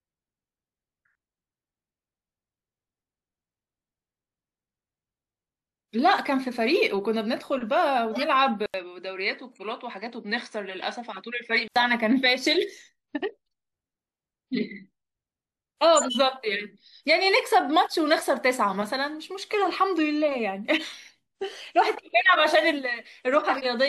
لا كان في فريق وكنا بندخل بقى ونلعب دوريات وبطولات وحاجات وبنخسر للاسف على طول الفريق بتاعنا كان فاشل اه بالظبط يعني يعني نكسب ماتش ونخسر تسعة مثلا مش مشكلة الحمد لله يعني الواحد كان بيلعب عشان ال- الروح الرياضية